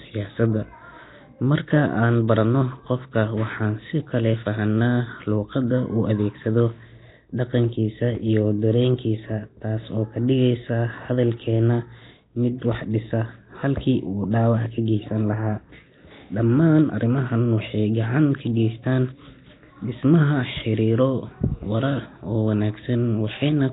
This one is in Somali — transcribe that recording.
siyaasadda Marka aan barano qofka waxaan si kale fahanaa luuqada u adeegsado dhaqankiisa iyo dareenkiisa taas oo bandhigaysaa hadalkeena miid wax dhisa halkii uu dhaawac ka geysan lahaa dhammaan arrimahan waxay gacan ka ka geystaan dhismaha xiriiro warar wanaagsan waxayna